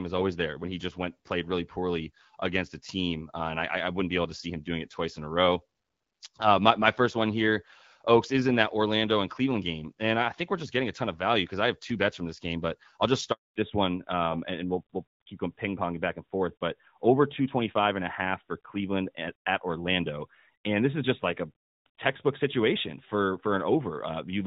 is always there when he just went played really poorly against a team, uh, and I, I wouldn't be able to see him doing it twice in a row. Uh, my my first one here, Oaks is in that Orlando and Cleveland game, and I think we're just getting a ton of value because I have two bets from this game, but I'll just start this one, um, and, and we'll we'll keep going ping ponging back and forth, but over 225 and a half for Cleveland at, at Orlando and this is just like a textbook situation for for an over. Uh, you